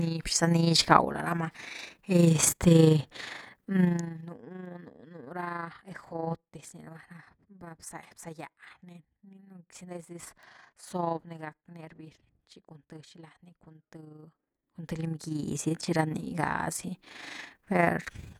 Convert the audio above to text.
gy per xiza nix gaw lá rama este nu nura ejotes rni raba ra-ra bza, bza gya rninu sindes dis zob ni gack ni hervir chi cun th xila ni cun th lim gy zy chira nii ga zi per.